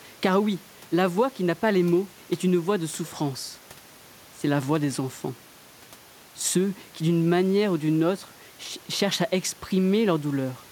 car oui, la voix qui n'a pas les mots est une voix de souffrance. C'est la voix des enfants. Ceux qui, d'une manière ou d'une autre, cherchent à exprimer leur douleur